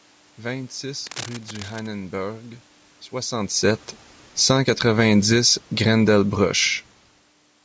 vingt-six rue du Hahnenberg, soixante-sept, cent quatre-vingt-dix, Grendelbruch